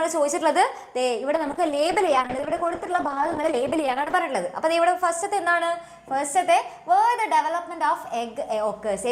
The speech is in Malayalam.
ചോദിച്ചിട്ടുള്ളത് ദേ ഇവിടെ നമുക്ക് ലേബൽ ചെയ്യാനാണ് ഇവിടെ കൊടുത്തിട്ടുള്ള ഭാഗങ്ങൾ ലേബൽ ചെയ്യാനാണ് പറഞ്ഞിട്ടുള്ളത് അപ്പോൾ ദേ ഇവിടെ ഫസ്റ്റത്തെ എന്താണ് ഫസ്റ്റത്തെ where the development of egg occurs